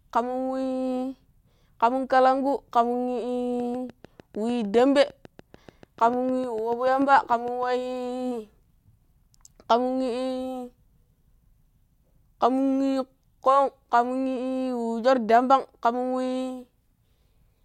kamni wa kam kalangu ƙam no̱ng wu i-i wu dambe ƙam no̱ng wabu yambe ƙam no̱ng i-i ƙam no̱ng i i ko̱o̱ng ƙam no̱ng wu sho̱r dambang